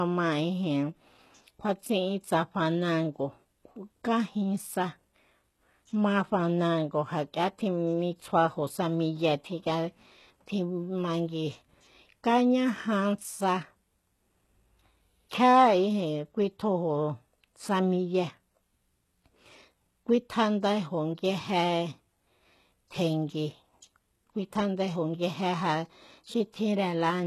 kjuama ijin kjua tsi'in tsa fanango kajin sa ma fanango ja k'ia tjinitsjuajo sa miye tjiya tji mangui kañaja sa kjia ijin kuitjuju sa miye kuitjandaejo nguije tjengui kuitjandaejo nguije xi tjinre